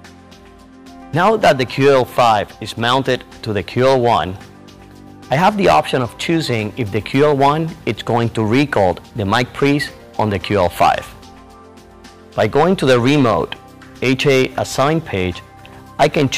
Now that the QL5 is mounted to the QL1, I have the option of choosing if the QL1 is going to recall the mic pre's on the QL5. By going to the remote HA assign page, I can